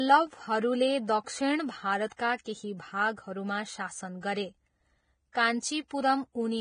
पल्लवहरूले दक्षिण भारतका केही भागहरूमा शासन गरे, काञ्चीपुरम